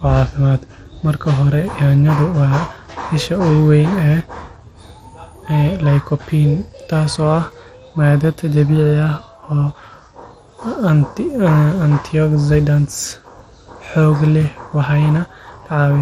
oo caafimaad. Marka hore, yaanyadu waa isha ugu weyn ee lycopene, taas oo ah maadad dabiici ah oo ah antioxidant xoog leh, waxayna ka caawisaa